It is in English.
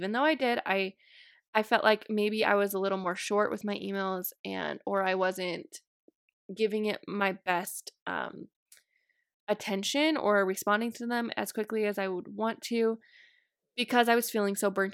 though I did. I I felt like maybe I was a little more short with my emails and or I wasn't giving it my best um attention or responding to them as quickly as I would want to because I was feeling so burnt